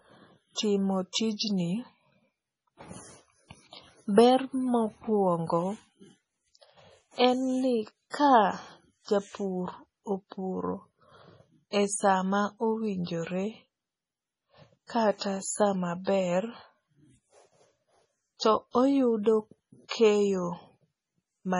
timo tijni ber mokuongo en ni ka japur opuro e sama owinjore kata sa maber to oyudo keyo